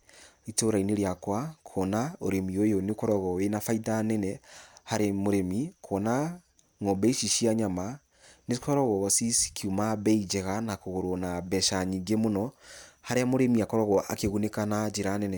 itũra-inĩ rĩakwa, kuona ũrĩmi ũyũ nĩ ũkoragwo na bainda nene harĩ mũrĩmi, kuona ng'ombe ici cia nyama nĩ cikoragwo cikiuma mbei njega na kũgũrwo mbeca nyingĩ mũno, harĩa mũrĩmi akoragwo akĩgunĩka na njĩra nene.